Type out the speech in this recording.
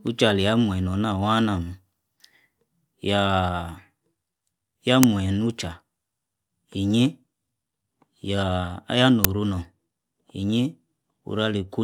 ucha alia muenyi nonh na wah na meh. yah!! Yah muenyi nu- cha, inyi, yah noru nonh. inyi orali